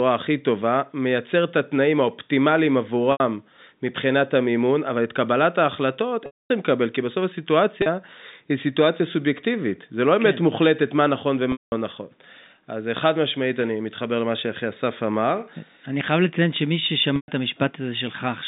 הכי טובה, מייצר את התנאים האופטימליים עבורם מבחינת המימון, אבל את קבלת ההחלטות צריכים לקבל, כי בסוף הסיטואציה היא סיטואציה סובייקטיבית. זה לא כן. אמת מוחלטת מה נכון ומה לא נכון. אז חד משמעית אני מתחבר למה שאחי אסף אמר. אני חייב לציין שמי ששמע את המשפט הזה שלך עכשיו